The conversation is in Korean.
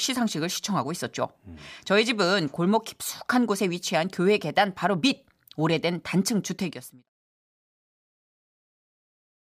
시상식을 시청하고 있었죠. 저희 집은 골목 깊숙한 곳에 위치한 교회 계단 바로 밑 오래된 단층 주택이었습니다. 방문이 문풍지와 간유리로만